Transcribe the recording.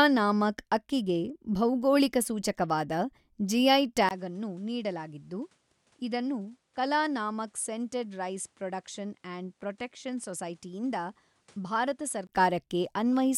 ಕಲನಾಮಕ್ ಅಕ್ಕಿಗೆ ಭೌಗೋಳಿಕ ಸೂಚಕವಾದ - ಜಿಐ ಟ್ಯಾಗ್ಅನ್ನು ನೀಡಲಾಗಿದ್ದು ಇದನ್ನು Kalanamak scented rice production and protection ಸೊಸೈಟಿಯಿಂದ ಭಾರತ ಸರ್ಕಾರಕ್ಕೆ